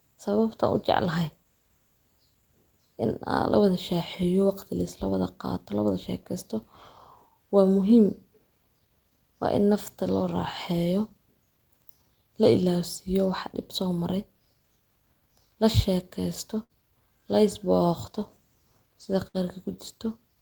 Sababtoo u jeclahay in la wada shaaxiyo waqti la isla wada qaado la wada sheegaysto. Waa muhiim ah in nafta loo raaxeyo, la ilaalisayo, wax dhib soomarey, la sheekaysto, la is booqto sida qeerka gudisato,